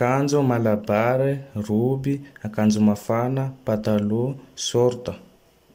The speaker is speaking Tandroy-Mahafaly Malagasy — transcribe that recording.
akanjo: malabare, rôby, akanjo mafana, patalo, sôrta.